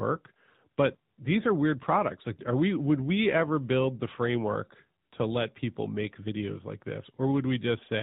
work. But these are weird products. Like, are we, would we ever build the framework to let people make videos like this? Or would we just